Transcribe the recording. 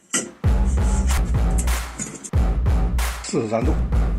四十三度。